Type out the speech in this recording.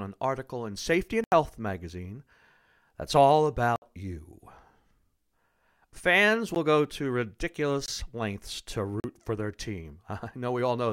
an article in Safety and Health magazine that's all about you. Fans will go to ridiculous lengths to root for their team. I know we all know